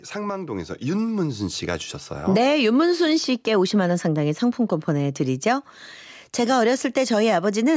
상망동에서 윤문순 씨가 주셨어요. 네, 윤문순 씨께 50만 원 상당의 상품권 보내드리죠. 제가 어렸을 때 저희 아버지는